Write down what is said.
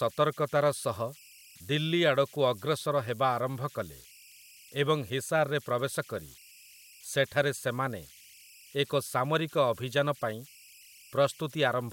ସତର୍କତାର ସହ ଦିଲ୍ଲୀ ଆଡ଼କୁ ଅଗ୍ରସର ହେବା ଆରମ୍ଭ କଲେ ଏବଂ ହିସାର୍‌ରେ ପ୍ରବେଶ କରି ସେଠାରେ ସେମାନେ ଏକ ସାମରିକ ଅଭିଯାନ ପାଇଁ ପ୍ରସ୍ତୁତି ଆରମ୍ଭ